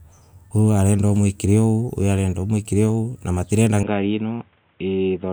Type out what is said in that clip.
arenda umwikire uyu arenda umwikire na uyu wingi niarenda na ndereda ithandokwe